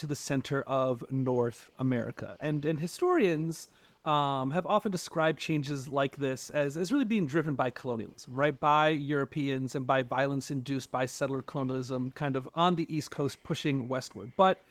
the center of North America. And, and historians um, have often described changes like this as, as really being driven by colonialism, right? By Europeans and by violence induced by settler colonialism, kind of on the east coast pushing westward. But